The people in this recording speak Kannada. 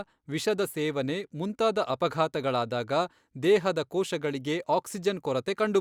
ವಿಷದ ಸೇವನೆ ಮುಂತಾದ ಅಪಘಾತಗಳಾದಾಗ ದೇಹದ ಕೋಶಗಳಿಗೆ ಆಕ್ಸಿಜನ್ ಕೊರತೆ